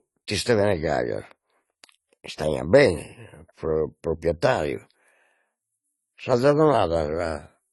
tiu Istevene Gais istaiat bene pro- proprietariu, sas zorronadas